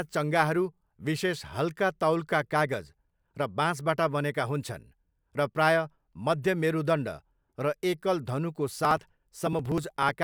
चङ्गाहरू विशेष हल्का तौलका कागज र बाँसबाट बनेका हुन्छन् र प्रायः मध्य मेरुदण्ड र एकल धनुको साथ समभुज